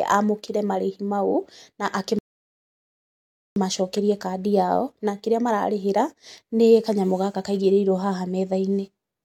amũkĩre marĩhi mau na akĩmacokerie kandi yao, na kĩrĩa mararĩhĩra nĩ kanyamũ gaka kaigĩrĩirwo haha metha-inĩ.